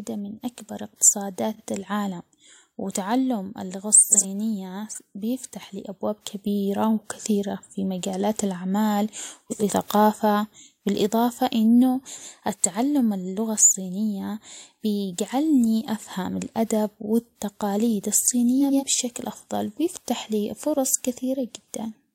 وسلم إلى يثرب، وكيف إنه تغيرت من يثرب إلى المدينة المنورة وكيف احتفى فيه الناس وكيف أقام دولة لم تكن موجودة قبل هجرته إلى المدينة، كيف إنه تغير مجرى التاريخ منذ ذلك اليوم.